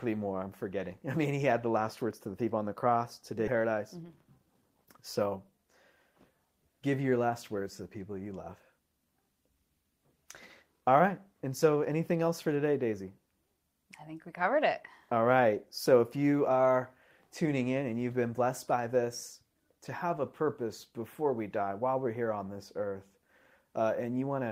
more. I'm forgetting. I mean, he had the last words to the thief on the cross. Today paradise. Mm-hmm. So, give your last words to the people you love. All right. And so, anything else for today, Daisy? I think we covered it. All right. So, if you are tuning in and you've been blessed by this, to have a purpose before we die, while we're here on this earth. Uh, and you want to